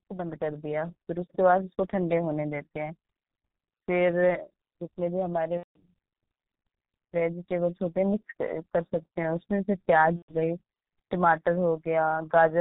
उसको बंद कर दिया फिर उसके बाद उसको ठंडे होने देते हैं फिर जितने भी हमारे वेजिटेबल्स होते हैं मिक्स कर सकते हैं उसमें से प्याज गई टमाटर हो गया गाजर